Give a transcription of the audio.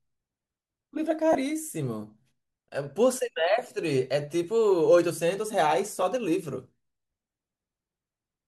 O livro é caríssimo. É, Por semestre é tipo 800 reais só de livro.